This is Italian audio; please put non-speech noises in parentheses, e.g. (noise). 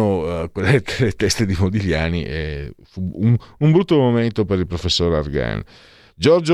eh, quelle le (laughs) teste di Modigliani e fu un, un brutto momento per il professor Argan. Giorgio